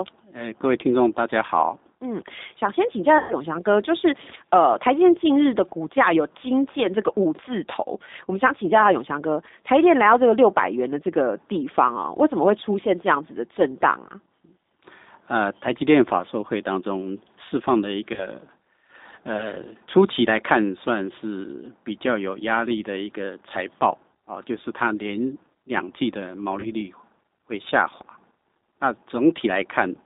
哎，各位听众大家好。嗯，想先请教一永祥哥，就是呃，台积电近日的股价有金建这个五字头，我们想请教一下永祥哥，台积电来到这个六百元的这个地方啊，为什么会出现这样子的震荡啊？呃，台积电法说会当中释放的一个呃，初期来看算是比较有压力的一个财报啊，就是它连两季的毛率会下滑，那整体来看。